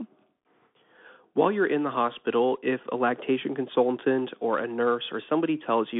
While you're in the hospital, if a lactation consultant or a nurse or somebody tells you